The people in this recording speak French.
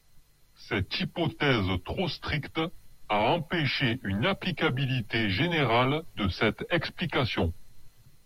Cette hypothèse trop stricte a empêché une applicabilité générale de cette explication.